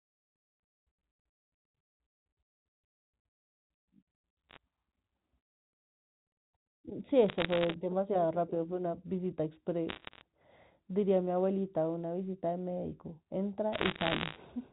Sí, eso fue demasiado rápido, fue una visita express. Diría mi abuelita, una visita de médico. Entra y sale.